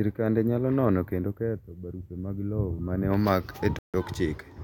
Sirkande nyalo nono kendo ketho barupe mag lowo ma ne omak e tok chike